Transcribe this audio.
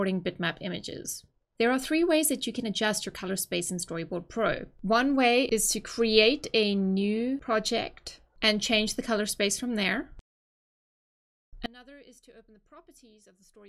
bitmap images. There are three ways that you can adjust your color space in Storyboard Pro. One way is to create a new project and change the color space from there. storyboard